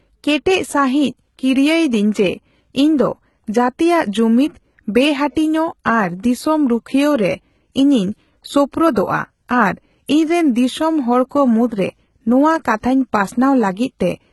ᱠᱮᱴᱮᱡ ᱥᱟᱹᱦᱤᱡᱽ ᱠᱤᱨᱭᱟᱹᱭᱮᱫᱟᱧ ᱡᱮ, ᱤᱧᱫᱚ ᱡᱟᱹᱛᱤᱭᱟᱜ ᱡᱩᱢᱤᱫ, ᱵᱮᱼᱦᱟᱹᱴᱤᱧᱚᱜ ᱟᱨ ᱫᱤᱥᱚᱢ ᱨᱩᱠᱷᱤᱭᱟᱹᱣ ᱨᱮ ᱤᱧᱤᱧ ᱥᱳᱯᱨᱳᱫᱚᱜᱼᱟ ᱟᱨ ᱤᱧᱨᱮᱱ ᱫᱤᱥᱚᱢ ᱦᱚᱲ ᱠᱚ ᱢᱩᱫᱽᱨᱮ ᱱᱚᱣᱟ ᱠᱟᱛᱷᱟᱧ ᱯᱟᱥᱱᱟᱣ ᱞᱟᱹᱜᱤᱫᱛᱮ